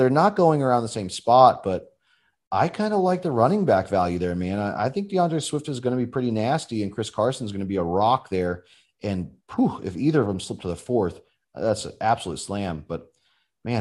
they're not going around the same spot, but I kind of like the running back value there, man. I, I think D'Andre Swift is going to be pretty nasty, and Chris Carson is going to be a rock there. And if either of them slip to the fourth, that's an absolute slam. But man,